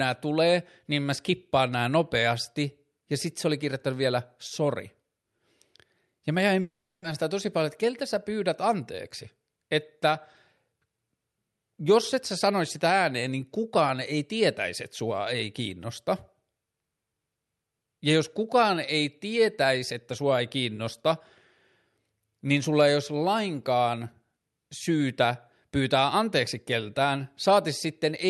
nämä tulee, niin mä skippaan nämä nopeasti, ja sitten se oli kirjoittanut vielä sori. Ja mä jäin sitä tosi paljon, että keltä sä pyydät anteeksi, että – jos et sä sanoisi sitä ääneen, niin kukaan ei tietäisi, että sua ei kiinnosta. Ja jos kukaan ei tietäisi, että sua ei kiinnosta, niin sulla ei olisi lainkaan syytä pyytää anteeksi keltään. Saatis sitten,